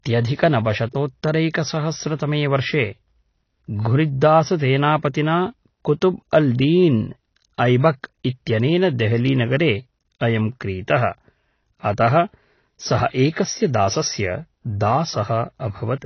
नवत्यधिकैकशतोत्तरैकसहस्रतमे वर्षे घुरिद्दाससेनापतिना कुतुब् अल् दीन् ऐबक् इत्यनेन देहलीनगरे अयं क्रीतः, अतः सः एकस्य दासस्य दासः अभवत्।